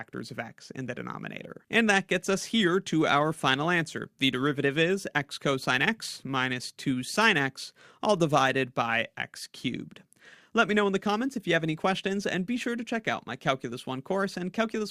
factors of x in the denominator. And that gets us here to our final answer. The derivative is x cosine x minus 2 sine x, all divided by x cubed. Let me know in the comments if you have any questions, and be sure to check out my Calculus 1 course and Calculus